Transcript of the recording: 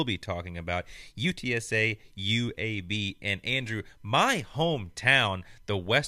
be talking about UTSA, UAB, and Andrew, my hometown, the Western